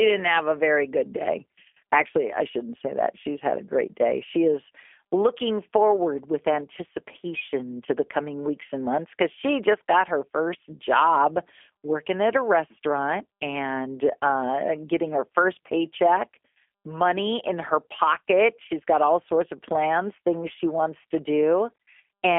didn't have a very good day. Actually, I shouldn't say that. She's had a great day. She is looking forward with anticipation to the coming weeks and months because she just got her first job working at a restaurant and uh, getting her first paycheck, money in her pocket. She's got all sorts of plans, things she wants to do.